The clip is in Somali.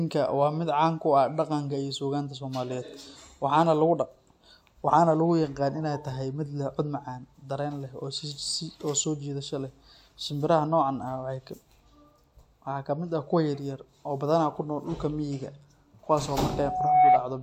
waa mid caan ku ah dhaqanka iyo suugaanta Soomaaliyeed, waxaana lagu yaqaan in ay tahay mid leh cod macaan, dareen leh oo soo jiidasho leh. Shimbiraha noocan ah waxaa ka mid ah kuwa yaryar oo badanaa ku nool dhulka miyiga ah, kuwaas oo marka ay qorraxdu dhacdo